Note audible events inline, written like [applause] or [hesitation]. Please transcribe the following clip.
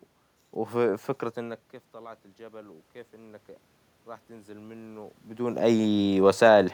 وفكرة كيف طلعت الجبل؟ وكيف راح تنزل منه بدون أي [hesitation] وسائل